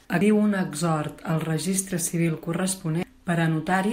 Expediu un exhort al registre civil corresponent per a anotar-hi